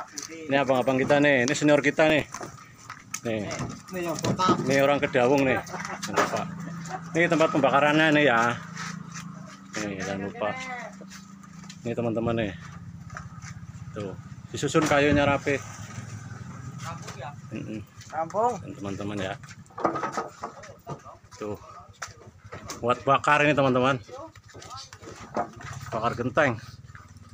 ini abang-abang kita nih ini senior kita nih nih ini orang kedawung nih jangan lupa ini tempat pembakarannya nih ya nih jangan lupa ini teman-teman nih tuh disusun kayunya rapi Rampung ya? Teman-teman ya. Tuh. Buat bakar ini teman-teman. Bakar genteng.